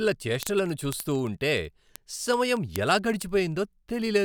పిల్ల చేష్టలను చూస్తూ ఉంటె సమయం ఎలా గడిచిపోయిందో తెలీలేదు.